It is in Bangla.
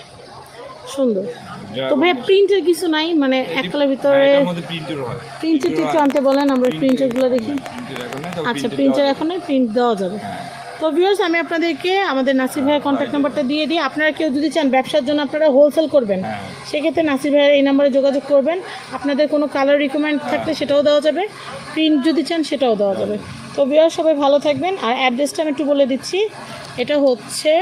সুন্দর তো ভাই প্রিন্টের কিছু নাই মানে একলার ভিতরে প্রিন্টের হ্যাঁ, একটু আনতে বলেন আমরা প্রিন্টারগুলো দেখি আচ্ছা প্রিন্টার এখন প্রিন্ট দেওয়া যাবে হ্যাঁ। তো ভিউস আমি আপনাদেরকে আমাদের নাসির ভাইয়ের কন্ট্যাক্ট নাম্বারটা দিয়ে দিই আপনারা কেউ যদি চান ব্যবসার জন্য আপনারা হোলসেল করবেন হ্যাঁ। সেক্ষেত্রে নাসির ভাইয়ের এই নাম্বারে যোগাযোগ করবেন আপনাদের কোনো কালার রিকমেন্ড থাকলে সেটাও দেওয়া যাবে প্রিন্ট যদি চান সেটাও দেওয়া যাবে তো ভিউয়ার্স সবাই ভালো থাকবেন আর অ্যাড্রেসটা আমি একটু বলে দিচ্ছি এটা হচ্ছে